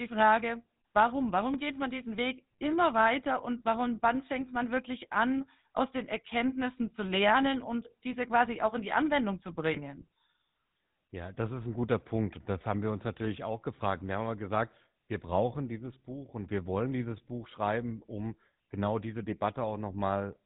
die Frage, Warum? Warum geht man diesen Weg immer weiter und warum, wann fängt man wirklich an, aus den Erkenntnissen zu lernen und diese quasi auch in die Anwendung zu bringen? Ja, das ist ein guter Punkt. Das haben wir uns natürlich auch gefragt. Wir haben aber gesagt, wir brauchen dieses Buch und wir wollen dieses Buch schreiben, um genau diese Debatte auch nochmal